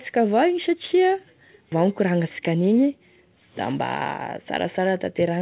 avao igny satria avao nikorangnansika an'igny, da mba tsaratsara tanterahigny